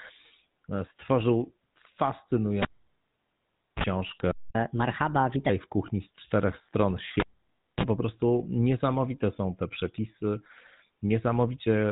stworzył fascynującą, książkę Marhaba, witaj w kuchni z czterech stron świata. po prostu niesamowite są te przepisy. Niesamowicie